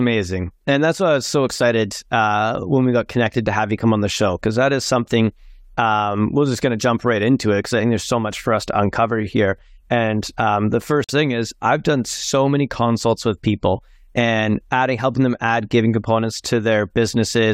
amazing, and that's why I was so excited uh, when we got connected to have you come on the show because that is something um, we're just going to jump right into it because I think there's so much for us to uncover here. And um, the first thing is, I've done so many consults with people and adding, helping them add giving components to their businesses